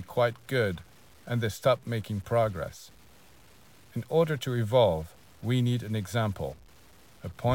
quite good and they stop making progress. In order to evolve, we need an example, a point